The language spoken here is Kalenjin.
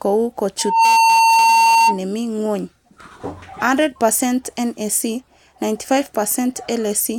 kou kochutetab sokondari nemi ngwony:100%NAC;95%LAC;94%